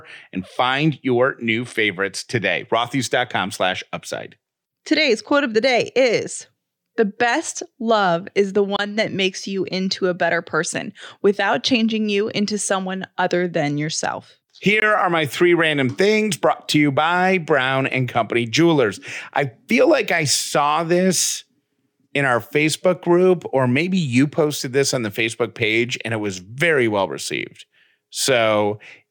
and find your new favorites today. Rothys.com slash upside. Today's quote of the day is The best love is the one that makes you into a better person without changing you into someone other than yourself. Here are my three random things brought to you by Brown and Company Jewelers. I feel like I saw this in our Facebook group, or maybe you posted this on the Facebook page and it was very well received. So